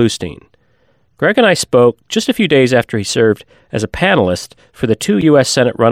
Bluestein. Greg and I spoke just a few days after he served as a panelist for the two U.S. Senate runoff